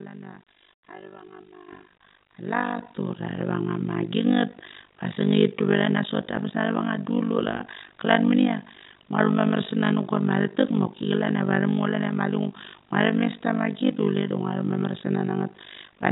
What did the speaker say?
klan chia athava ngama lat ura thava nga ma gingat va sik nge thi tlu vathatha nosat da angabes natharo dul ura klan minia. Ngua thu mamar sena na guama thetek choki klan chia vatham ngo klan chia mali ngua themes tama git de chule de ngua thumamar nangat diva